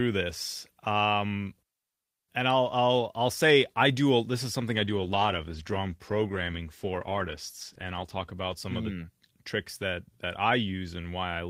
this. Um, and I'll I'll I'll say I do a, this is something I do a lot of is drum programming for artists, and I'll talk about some mm. of the hmm. tricks that that I use and why I